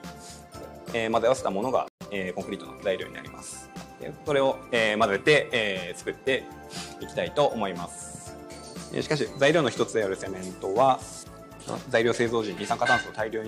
えー、混ぜ合わせたものが、えー、コンクリートの材料になります。でそれを、えー、混ぜて、えー、作っていきたいと思います。しかし材料の一つであるセメントは、材料製造時に二酸化炭素を大量